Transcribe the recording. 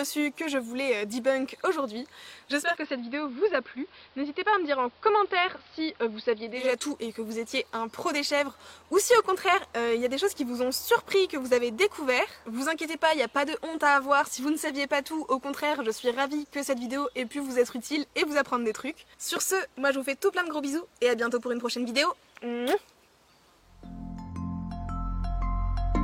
reçues que je voulais euh, debunk aujourd'hui. J'espère que cette vidéo vous a plu. N'hésitez pas à me dire en commentaire si euh, vous saviez déjà tout et que vous étiez un pro des chèvres, ou si au contraire, il y a des choses qui vous ont surpris, que vous avez découvert. Vous inquiétez pas, il n'y a pas de honte à avoir si vous ne saviez pas tout. Au contraire, je suis ravie que cette vidéo ait pu vous être utile et vous apprendre des trucs. Sur ce, moi je vous fais tout plein de gros bisous et à bientôt pour une prochaine vidéo.